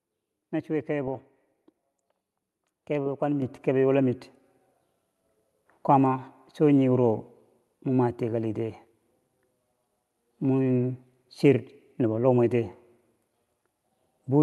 nachuwe keyebou kebo bikwamit kebou yulan mi di kwaama cho niwaro mo ma tikali tiye mo cher nubo lomwetiye